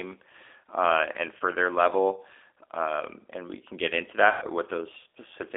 uh, and for their level. Um, and we can get into that, what those specifics